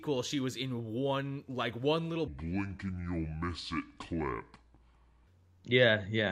she was in one like one little blink and you'll miss it clip. Yeah, yeah.